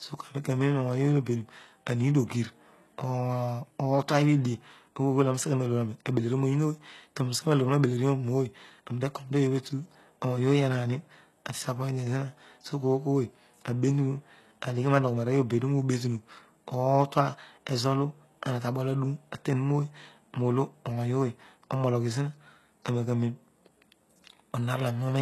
so karoero karoen ooy uobedrs aminogmir ofera ibhoedie ligho ad seghe dro malory aral abelkroa alooy oyioay kanienkarder raaheleron toyin ooy ouyory evaan no tadiga ponti so koor kou abetilny obedura ebetunu polo ony boy solo zima onon "avar olo aarol